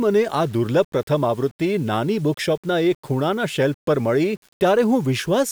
મને આ દુર્લભ પ્રથમ આવૃત્તિ નાની બુકશોપના એક ખૂણાના શેલ્ફ પર મળી ત્યારે હું તેનો વિશ્વાસ